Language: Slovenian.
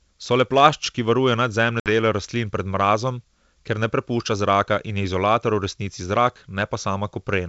So le plašč, ki varuje nadzemne dele rastlin pred mrazom, ker ne prepušča zraka in je izolator v resnici zrak, ne pa sama koprena.